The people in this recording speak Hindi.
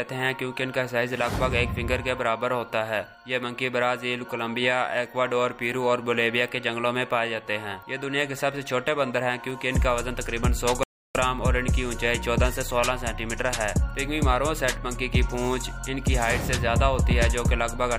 कहते हैं क्योंकि इनका साइज लगभग एक फिंगर के बराबर होता है ये monkey Brazil Colombia Ecuador Peru और बोलेविया के जंगलों में पाए जाते हैं ये दुनिया के सबसे छोटे बंदर हैं क्योंकि इनका वजन तकरीबन 100 ग्राम और इनकी ऊंचाई चौदह से सोलह सेंटीमीटर है पिग्मी मार्मो सेट मंकी की पूछ इनकी हाइट से ज़्यादा होती है जो की लगभग